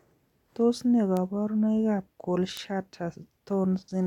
Tos ne kaborunoik ab kohlschutter tonz